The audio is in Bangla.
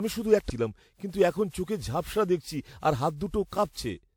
আমি শুধু একটা খেয়েছিলাম, কিন্তু এখন চোখে ঝাপসা দেখছি আর হাত দুটোও কাঁপছে।